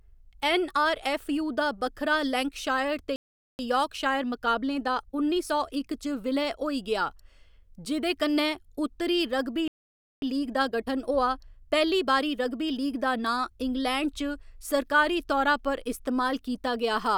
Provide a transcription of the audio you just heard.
NRFU. दा बक्खरा Lancashire ते यार्कशायर मकाबलें दा उन्नी सौ इक च विलय होई गेआ, जिंकन्नै उत्तरी रग्बी लीग दा गठन होआ, पैह्‌ली बारी रग्बी लीग दा नांऽ इंग्लैंड च सरकारी तौरा पर इस्तेमाल कीता गेआ हा।